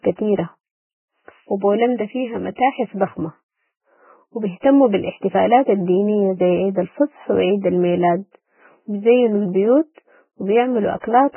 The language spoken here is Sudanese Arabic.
كتيرة و بولندا فيها متاحف ضخمة و بهتموا بالاحتفالات الدينية، زي عيد الفصح و عيد الميلاد، بيزينوا البيوت و بيعملوا اكلات